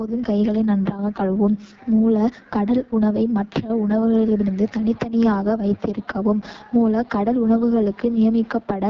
எப்போதும் கைகளை நன்றாகக் கழுவவும், மூல கடல் உணவை மற்ற உணவுகளிலிருந்து தனித்தனியாக வைத்திருக்கவும், மூல கடல் உணவுகளுக்கு நியமிக்கப்பட்ட